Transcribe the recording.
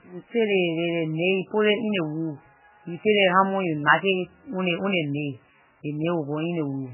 You take ley nai- nail you put in ley wood, you take the hammer you knock on ley nail, ley nail will go in the wood.